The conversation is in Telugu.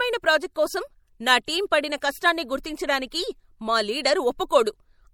ప్రాజెక్ట్ కోసం నా టీమ్ పడిన కష్టాన్ని గుర్తించడానికి మా లీడర్ ఒప్పుకోడు,